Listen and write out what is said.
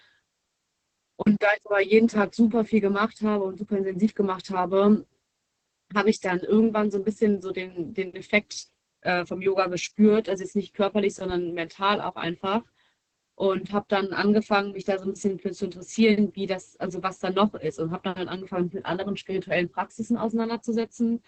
Weil ich aber jeden Tag super viel gemacht habe und super intensiv gemacht habe, habe ich dann irgendwann so ein bisschen so den, den Effekt äh, vom Yoga gespürt. Also jetzt nicht körperlich, sondern mental auch einfach. Und habe dann angefangen, mich da so ein bisschen für zu interessieren, wie das, also was da noch ist. Und habe dann angefangen, mich mit anderen spirituellen Praxisen auseinanderzusetzen